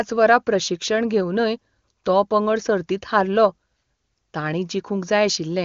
वरां प्रशिक्षण घेवनय तो पंगड सर्तींत हारलो. तांणी जिखूंक जाय आशिल्लें